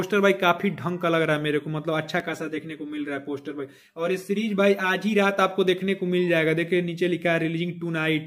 poster भाई काफ़ी ढंग का लग रहा है मेरे मेरे को मतलब अच्छा खासा देखने को मिल रहा है पोस्टर भाई और ये सीरीज भाई आज ही रात आपको देखने को मिल जाएगा देखिए नीचे लिखा है रिलीजिंग टू नाइट